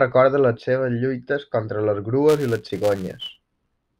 recorda les seues lluites contra les grues i les cigonyes.